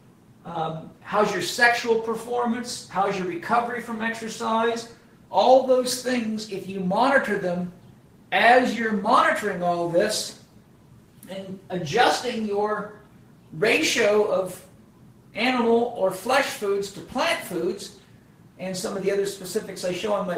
Um, how's your sexual performance? How's your recovery from exercise? All those things, if you monitor them as you're monitoring all this and adjusting your ratio of animal or flesh foods to plant foods, and some of the other specifics I show in my